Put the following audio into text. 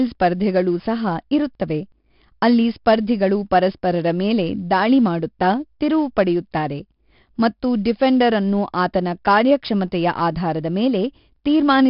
ಸ್ಪರ್ಧೆಗಳೂ ಸಹ ಇರುತ್ತವೆ, ಅಲ್ಲಿ ಸ್ಪರ್ಧಿಗಳು ಪರಸ್ಪರರ ಮೇಲೆ ದಾಳಿ ಮಾಡುತ್ತಾ ತಿರುವು ಪಡೆಯುತ್ತಾರೆ ಮತ್ತು ಡಿಫೆಂಡರ್ ಅನ್ನು ಆತನ ಕಾರ್ಯಕ್ಷಮತೆಯ ಆಧಾರದ ಮೇಲೆ